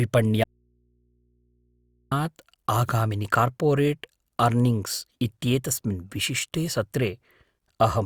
विपण्याः आगामिनि corporate earnings इत्येतस्मिन् विशिष्टे सत्रे अहम्